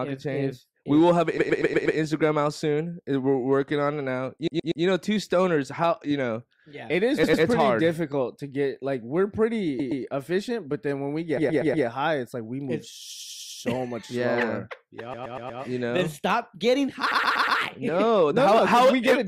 pocket if, change. If, we will have an Instagram out soon. We're working on it now. You know, two stoners. How you know? Yeah, it is It's pretty hard. difficult to get. Like we're pretty efficient, but then when we get high, it's like we move It's- so much Yeah. slower. Yeah, You know, Then stop getting high. no, no, how, how we get it